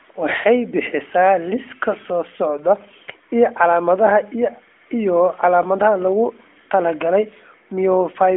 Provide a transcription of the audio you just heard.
waxay bixisaa liiska soo socda ee calaamadaha iyo calaamadaha loogu talagalay